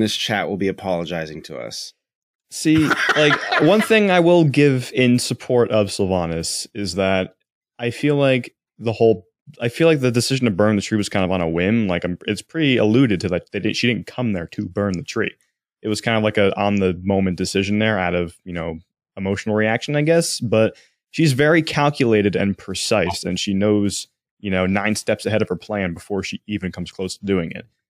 this chat will be apologizing to us. See, like one thing I will give in support of Sylvanas is that I feel like the whole I feel like the decision to burn the tree was kind of on a whim. Like I'm, it's pretty alluded to that did, she didn't come there to burn the tree. It was kind of like a on the moment decision there, out of you know emotional reaction, I guess. But she's very calculated and precise, and she knows you know nine steps ahead of her plan before she even comes close to doing it.